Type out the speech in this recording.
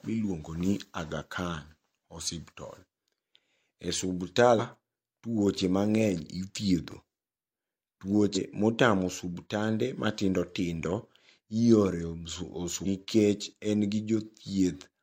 miluongoni Aga Khan osiptol. E subtal tuoche mang'eny ithiedho. Tuoche motamo subtande matindo tindo ioro e nikech en gi jothieth